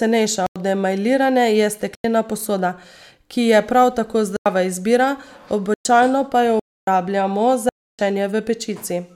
cenejša od emajlirane je steklena posoda, ki je prav tako zdrava izbira, običajno pa jo uporabljamo pečenje v pečici.